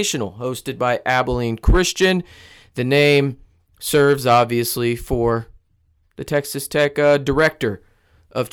hosted by Abilene Christian. The name serves obviously for the Texas Tech uh, director of